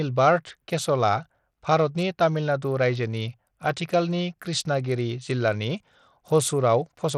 Kenilworth केस'लआ भारतनि तामिलनादु रायजोनि आथिखालनि कृष्णगिरि जिल्लानि ह'सुरआव